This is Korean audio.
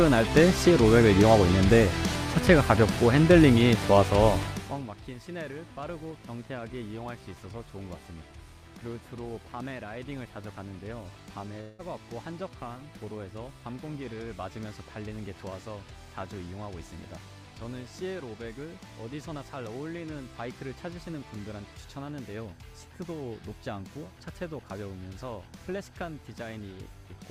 때 CL500을 이용하고 있는데 차체가 가볍고 핸들링이 좋아서 꽉 막힌 시내를 빠르고 경쾌하게 이용할 수 있어서 좋은 것 같습니다. 그리고 주로 밤에 라이딩을 자주 가는데요. 밤에 차가없고 한적한 도로에서 밤 공기를 맞으면서 달리는 게 좋아서 자주 이용하고 있습니다. 저는 CL500을 어디서나 잘 어울리는 바이크를 찾으시는 분들한테 추천하는데요. 시트도 높지 않고 차체도 가벼우면서 클래식한 디자인이 있고